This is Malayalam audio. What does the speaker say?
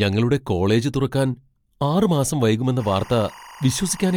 ഞങ്ങളുടെ കോളേജ് തുറക്കാൻ ആറ് മാസം വൈകുമെന്ന വാർത്ത വിശ്വസിക്കാനേ